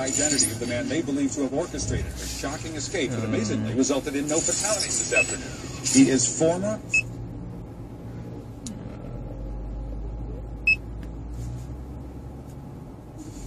identity of the man they believe to have orchestrated Kalau shocking escape that amazingly resulted in no fatalities this afternoon. He is former